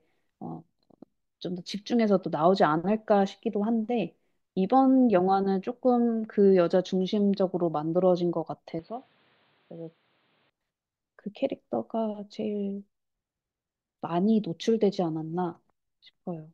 어, 좀 더 집중해서 또 나오지 않을까 싶기도 한데, 이번 영화는 조금 그 여자 중심적으로 만들어진 것 같아서, 그래서 그 캐릭터가 제일 많이 노출되지 않았나 싶어요.